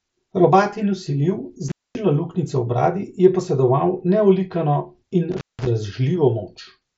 Robat in vsiljiv, z značilno luknjico v bradi, je posedoval neolikano in razdražljivo moč.